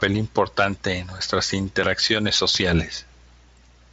importante en nuestras interacciones sociales.